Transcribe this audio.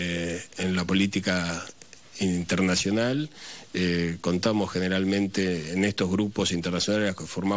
eh, en la política internacional. Eh, contamos generalmente en estos grupos internacionales que formamos